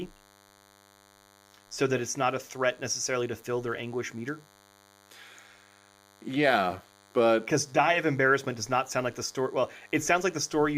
so that it's not a threat necessarily to fill their anguish meter. Yeah, but because die of embarrassment does not sound like the story. Well, it sounds like the story you